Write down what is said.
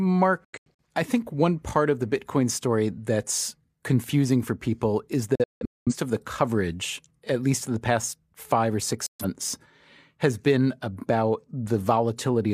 Marc, I think one part of the Bitcoin story that's confusing for people is that most of the coverage, at least in the past five or six months, has been about the volatility